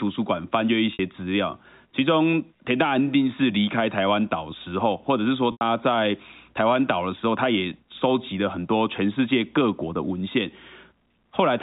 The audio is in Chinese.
图书馆翻阅一些资料。其中，田大安定是离开台湾岛时候，或者是说他在台湾岛的时候，他也收集了很多全世界各国的文献。后来